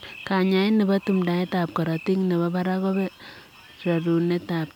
Kanyaaet nepoo tumdaet ap korotik nepoo parak kopee rerunet ap